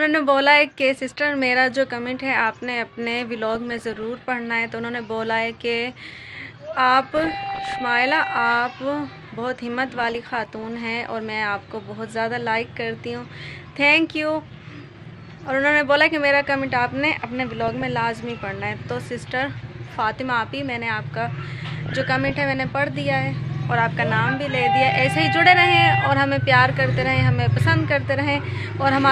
उन्होंने बोला है कि सिस्टर मेरा जो कमेंट है आपने अपने व्लॉग में ज़रूर पढ़ना है तो उन्होंने बोला है कि आप शमाइला आप बहुत हिम्मत वाली ख़ातून हैं और मैं आपको बहुत ज़्यादा लाइक करती हूँ थैंक यू और उन्होंने बोला कि मेरा कमेंट आपने अपने ब्लॉग में लाजमी पढ़ना है तो सिस्टर फ़ातिमा आप ही मैंने आपका जो कमेंट है मैंने पढ़ दिया है और आपका नाम भी ले दिया ऐसे ही जुड़े रहें और हमें प्यार करते रहें हमें पसंद करते रहें और हमारे